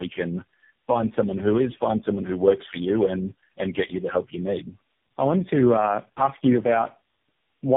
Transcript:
can find someone who is, find someone who works for you, and and get you the help you need. I wanted to uh, ask you about why